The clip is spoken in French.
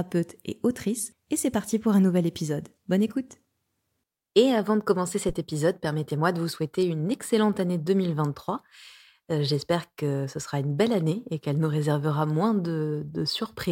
thérapeute et autrice, et c'est parti pour un nouvel épisode. Bonne écoute Et avant de commencer cet épisode, permettez-moi de vous souhaiter une excellente année 2023. Euh, j'espère que ce sera une belle année et qu'elle nous réservera moins de, de surprises,